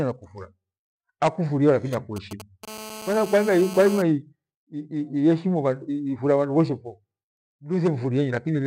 anakupfura, akupfure lakini akuheshimu i- iheshimu, ipfura bhanobhoshoko, mi sio mfurie lakini,